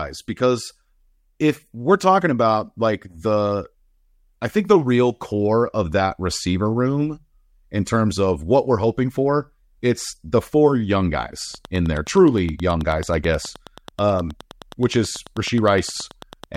because if we're talking about like the, I think the real core of that receiver room in terms of what we're hoping for, it's the four young guys in there, truly young guys, I guess, um, which is Rashee Rice